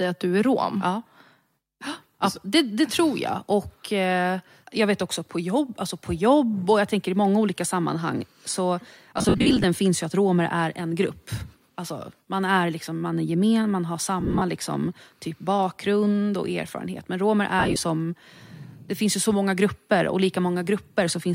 säger att du är rom. Ja. Alltså, det, det, tror jag. Och eh, jag vet också på jobb, alltså på jobb och jag tänker i många olika sammanhang. Så, alltså bilden finns ju att romer är en grupp. Alltså, man, är liksom, man är gemen, man har samma liksom, typ bakgrund och erfarenhet. Men romer är ju som... Det finns ju så många grupper och lika många grupper så finns